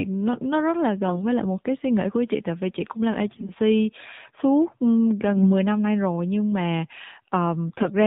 nó nó rất là gần với lại một cái suy nghĩ của chị tại vì chị cũng làm agency suốt gần 10 năm nay rồi nhưng mà um, thực ra